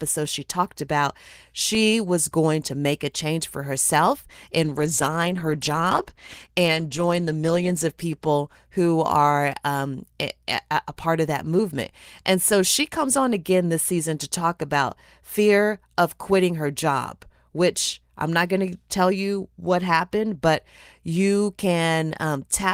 episode, she talked about she was going to make a change for herself and resign her job and join the millions of people who are um, a, a part of that movement. And so she comes on again this season to talk about fear of quitting her job, which I'm not going to tell you what happened, but you can um, tap